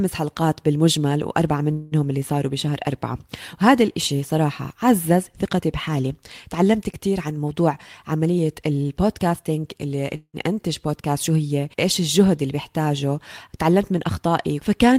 خمس حلقات بالمجمل واربعه منهم اللي صاروا بشهر اربعه وهذا الاشي صراحه عزز ثقتي بحالي تعلمت كثير عن موضوع عمليه البودكاستنج اللي انتج بودكاست شو هي ايش الجهد اللي بيحتاجه تعلمت من اخطائي فكان